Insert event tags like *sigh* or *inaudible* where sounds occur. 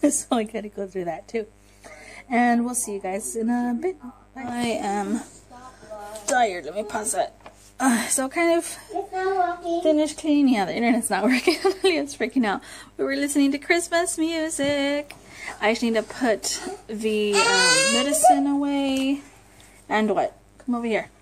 so I gotta go through that too. And we'll see you guys in a bit. Bye. I am tired. Let me pause that. Uh, so kind of finished cleaning. Yeah, the internet's not *laughs* working. Leah's freaking out. We were listening to Christmas music. I just need to put the um, medicine away. And what? Come over here.